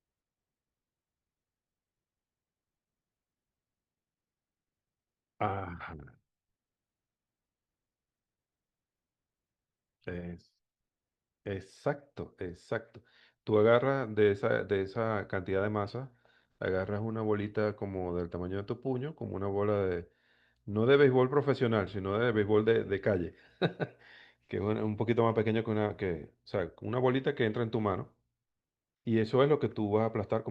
Ajá, es, exacto, exacto. Tú agarras de esa, de esa cantidad de masa, agarras una bolita como del tamaño de tu puño, como una bola de No de béisbol profesional, sino de béisbol de, de calle, que es un, un poquito más pequeño que una, que, o sea, una bolita que entra en tu mano y eso es lo que tú vas a aplastar,